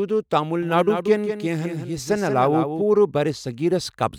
تامل ناڈو کٮ۪ن کینٛہن حصن علاوٕ پورٕ برصغیرس قبضہٕ۔